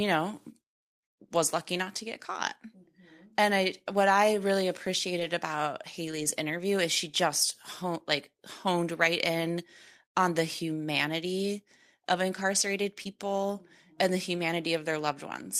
you know was lucky not to get caught mm-hmm. and i what i really appreciated about haley's interview is she just honed, like honed right in on the humanity of incarcerated people mm-hmm. and the humanity of their loved ones